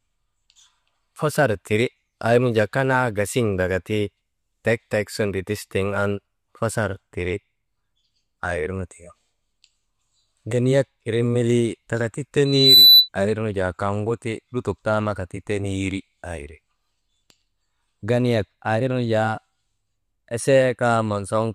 Fasar tiri aa irnu jaa kaa gasiŋdaka ta tek tek su ndidis tiŋ an fasar tiri aa irnu ti, ganiyak iriinu milii takati, teniiri aa irnu jaa kaŋgu ti, lutok taamaka ti teniiri aa iri, ganiyak aa irnu jaa esee kaa monson